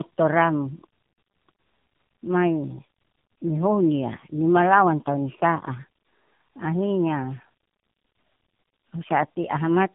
motoram mai nihonia niamalawan tau nisa'a akhirnya husati ahamati